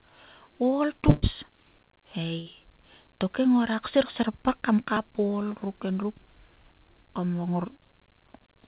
O ol tgus tokhe ngruak sir serpak kam kap o ol ruk endruk ko